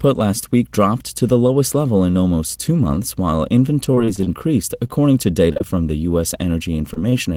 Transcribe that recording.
output last week dropped to the lowest level in almost two months, while inventories increased, according to data from the U.S. Energy Information